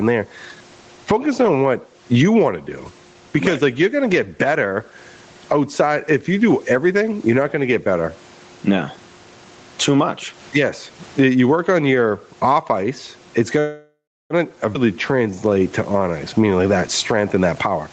and there. Focus on what you want to do because right. like you're gonna get better outside if you do everything, you're not gonna get better. No, too much. Yes, you work on your off ice. It's gonna eventually translate to on ice, meaning like that strength and that power.